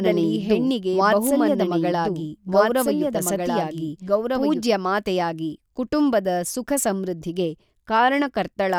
ಹೆಣ್ಣಿಗೆ ಬಹು ಮನ್ನಣೆಯಿದ್ದು ವಾತ್ಸಲ್ಯದ ಮಗಳಾಗಿ ಗೌರವಯುತ ಸತಿಯಾಗಿ ಪೂಜ್ಯ ಮಾತೆಯಾಗಿ ಕುಟುಂಬದ ಸುಖ ಸಂಮೃದ್ಧಿಗೆ ಕಾರಣಕರ್ತಳಾಗಿದ್ದಳು.